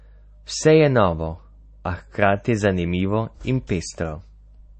Vse je novo, a hkrati zanimivo in pestro.